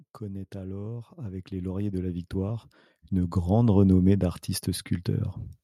connaît alors avec les lauriers de la Victoire une grande renommée d'artiste sculpteur.